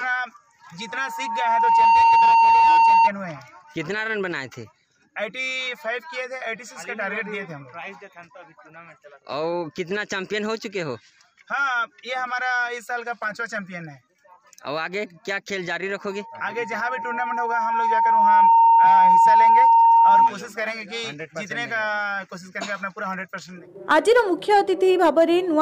जितना सीख गए हैं तो चैंपियन की तरह खेले हैं और चैंपियन हुए हैं कितना रन बनाए थे एटी फाइव किए थे एटी सिक्स का टारगेट दिए थे हम तो और कितना चैंपियन हो चुके हो हाँ ये हमारा इस साल का पांचवा चैंपियन है और आगे क्या खेल जारी रखोगे आगे जहाँ भी टूर्नामेंट होगा हम लोग जाकर वहाँ हिस्सा लेंगे और कोशिश करेंगे कि जीतने का कोशिश करेंगे अपना पूरा हंड्रेड परसेंट आज मुख्य अतिथि भाव में